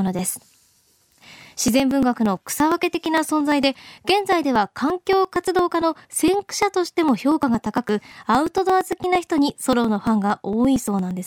のです自然文学の草分け的な存在で現在では環境活動家の先駆者としても評価が高くアウトドア好きな人にソロのファンが多いそうなんで